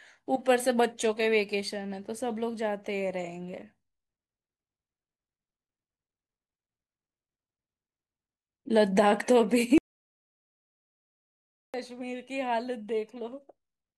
ऊपर से बच्चों के वेकेशन है तो सब लोग जाते ही रहेंगे लद्दाख तो अभी कश्मीर की हालत देख लो